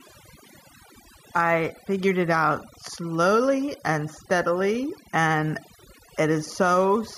I figured it out slowly and steadily and it is so